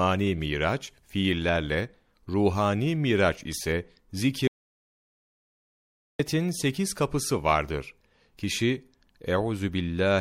miraç fiillerle, ruhani miraç ise zikirlerle Cennetin sekiz kapısı vardır. Kişi, Euzu billahi